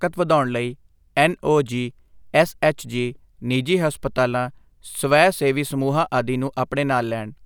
ਵਧਾਉਣ ਲਈ NOG, SHG, ਨਿਜੀ ਹਸਪਤਾਲਾਂ, ਸਵੈ ਸੇਵੀ ਸਮੂਹਾਂ ਆਦਿ ਨੂੰ ਆਪਣੇ ਨਾਲ ਲੈਣ।